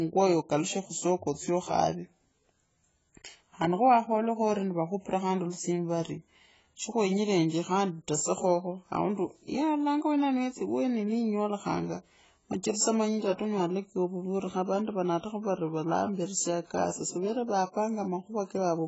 ngwoyo okusoka otsye okhawe khandi khawakhola kho ore nivakhupira khandi olusimu vari shikhwenyerenje khandi uresekhokho aundi yaa alanga awenao niwo enini inyolekhanga majaritoo manyinyi ata unyela watakayua ovuvi khori avandu kana uta vari khuri valamberesyanga akasi si vavere vapanga makhuva kewavop